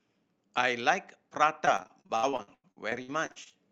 I like Prata Bawang very much